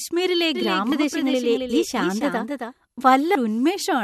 കശ്മീറിലെ ഗ്രാമപ്രദേശങ്ങളിലെ ഈ ശാന്തത വല്ലാത്തൊരു ഉന്മേഷം